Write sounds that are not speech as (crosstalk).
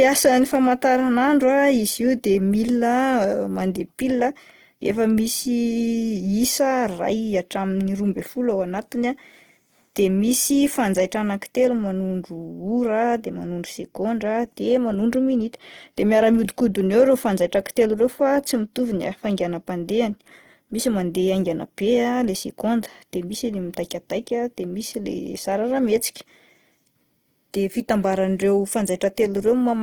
fiasan'ny famataran'andro ,izy io dia milina (hesitation) mandeha pilina, efa misy isa iray hatramin'ny roa ambin'ny folo ao anatiny ah de misy fanjaitra anky telo manondro ora de manondro segondra de manondro minitra, de miaraka mihodikodina eo ireo fanjaitra ankitelo ireo fa tsy mitovy ny hafanganam-pandehany misy mandeha aingana be le segondra de misy ilay midaikadaika de misy ilay zara raha mihetsika, de fitambaran'ireo fanjaitra telo ireo no